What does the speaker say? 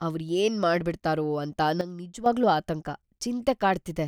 ಅವ್ರ್ ಏನ್‌ ಮಾಡ್ಬಿಡ್ತಾರೋ ಅಂತ ನಂಗ್ ನಿಜ್ವಾಗ್ಲೂ ಆತಂಕ, ಚಿಂತೆ ಕಾಡ್ತಿದೆ.